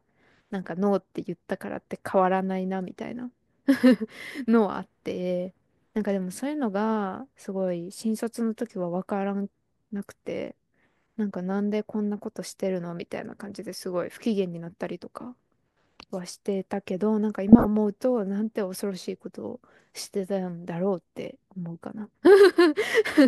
なんかノーって言ったからって変わらないな、みたいな のはあって、なんかでもそういうのが、すごい新卒の時はわからなくて、なんかなんでこんなことしてるのみたいな感じですごい不機嫌になったりとか。はしてたけど、なんか今思うと、なんて恐ろしいことをしてたんだろうって思うかな。